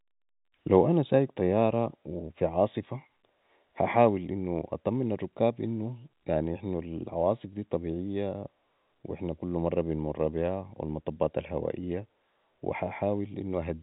لوانا سايق طياره في عاصفة ح أحاول انواطنن الركاب انو العواصف دي طبيعيه ونحن كل مرة بنمر بيها والمطبات الهوائيه وح أحاول انو اهديهم